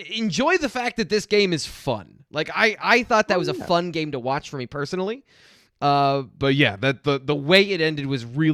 enjoy the fact that this game is fun. Like I I thought that oh, was a fun game to watch for me personally. Uh, but yeah, that the the way it ended was really